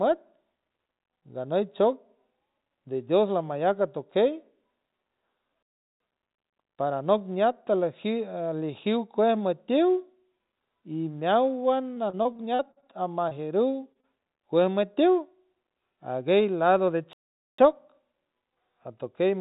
muet ganoy shock de dios la mañana toquey para noc ñat ale alejiu cue matiw y ñahual anoc ñat almajeru, cuematiu aguey lado de shock atoquey